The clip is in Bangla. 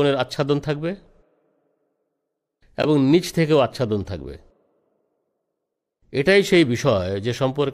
আগুনের আচ্ছাদন থাকবে এবং নিচ থেকেও আচ্ছাদন থাকবে এটাই সেই বিষয় যে সম্পর্কে